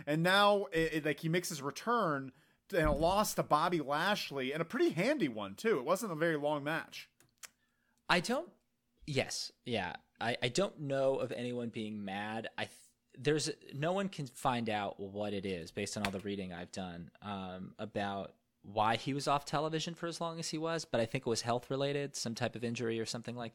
And now, it, it, like he makes his return and a loss to Bobby Lashley, and a pretty handy one too. It wasn't a very long match. I don't. Yes, yeah. I, I don't know of anyone being mad. I th- there's no one can find out what it is based on all the reading I've done um, about why he was off television for as long as he was, but I think it was health related, some type of injury or something like